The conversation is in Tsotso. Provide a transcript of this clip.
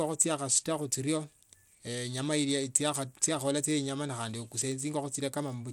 chiakhaesutakho chirwo enyaa ilia yakhaola ya enyama khandi okusia mumucheni